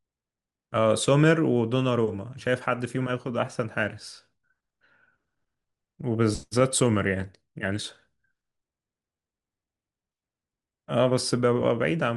آه، سومر ودوناروما شايف حد فيهم هياخد احسن حارس وبالذات سومر يعني يعني س- اه بس ببقى بعيد عن